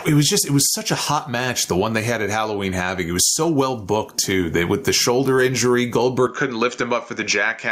it was just it was such a hot match the one they had at Halloween Havoc. It was so well booked too. They, with the shoulder injury, Goldberg couldn't lift him up for the jackhammer,